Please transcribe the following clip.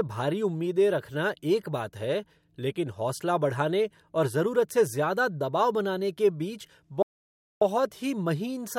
भारी उम्मीदें रखना एक बात है, लेकिन हौंसला बढ़ाने और ज़रूरत से ज़्यादा दबाव बनाने के बीच बहुत ही महीन सा